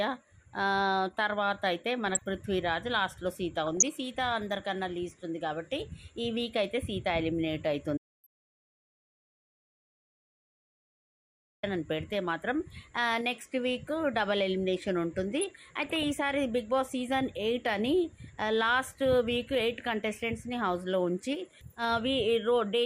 తర్వాత అయితే మనకు పృథ్వీరాజ్ లాస్ట్లో సీత ఉంది సీత అందరికన్నా లీస్ట్ ఉంది కాబట్టి ఈ వీక్ అయితే సీత ఎలిమినేట్ అవుతుంది అని పెడితే మాత్రం నెక్స్ట్ వీక్ డబల్ ఎలిమినేషన్ ఉంటుంది అయితే ఈసారి బిగ్ బాస్ సీజన్ ఎయిట్ అని లాస్ట్ వీక్ ఎయిట్ కంటెస్టెంట్స్ని హౌస్లో ఉంచి వీ రో డైలీ